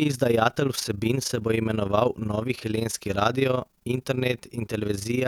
izdajatelj vsebin se bo imenoval Novi helenski radio, internet in televizija